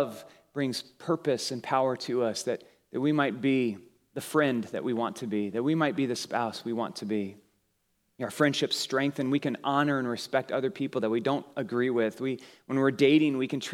brings purpose and power to us that, that we might be the friend that we want to be, that we might be the spouse we want to be. Our friendships strengthen. We can honor and respect other people that we don't agree with. We, when we're dating, we can